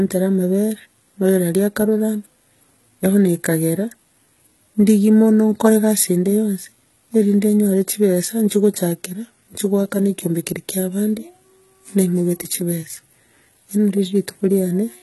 amabere, amabere aria akarurana, iga bono ekagera ndigie mono nkore egasi ende yonsi, erinde nyore chibesa nchie gochakera, nchie koakana ekeombe ekeri kia abande naimoketie chibesa, eri nario rituko riane,